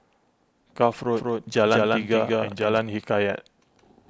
Cuff Road Jalan Tiga and Jalan Hikayat